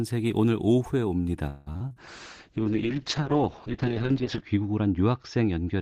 전세기 오늘 오후에 옵니다. 이번에 1차로 이탈리아 현지에서 귀국을 한 유학생